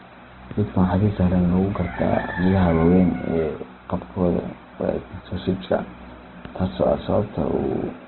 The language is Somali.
Geedkan waxaa si sahlan lagu gartaa midhaha waaweyn ee qaabkooda u eg sausage-ka, taas oo ah sababta